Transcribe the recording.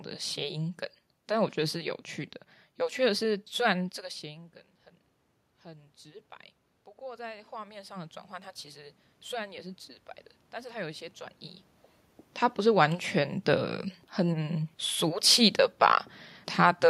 的谐音梗。但我觉得是有趣的，有趣的是，虽然这个谐音梗很很直白，不过在画面上的转换，它其实虽然也是直白的，但是它有一些转意，它不是完全的很俗气的把它